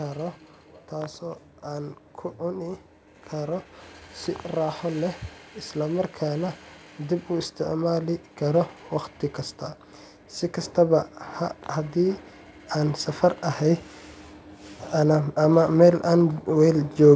karo, taasoo aan ku cuni karo si raaxo leh isla markaana dib u isticmaali karo waqti kasta. Si kastaba, haddii aan safar ahay ama meel aan weel joogto